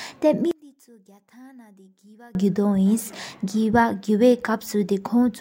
ཧུ་མོ་ཀུ་མོ་ཨིན་ཐཱ་མེ་དི་ཆུ་དི་ག་ཐང་ན། གེ་བ་གུ་དོ་ཨིན་གེ་བ་གུ་ཝའི་ཀབ། སུ་ཀོང་ཆུ།